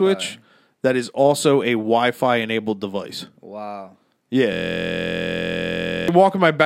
Wi-Fi. switch that is also a Wi-Fi enabled device. Wow. Yeah. walk in my back,